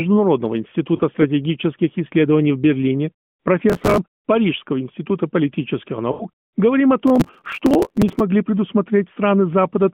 Международного института стратегических исследований в Берлине, профессором Парижского института политических наук, говорим о том, что не смогли предусмотреть страны Запада,